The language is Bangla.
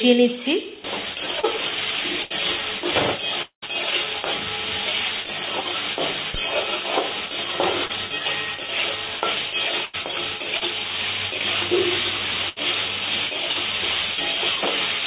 নিচ্ছি